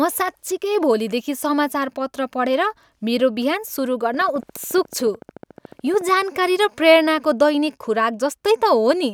म साँच्चिकै भोलिदेखि समाचारपत्र पढेर मेरो बिहान सुरु गर्न उत्सुक छु। यो जानकारी र प्रेरणाको दैनिक खुराक जस्तै त हो नि।